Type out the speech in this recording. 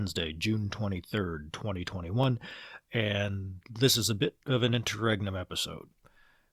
Wednesday, June 23rd, 2021, and this is a bit of an interregnum episode.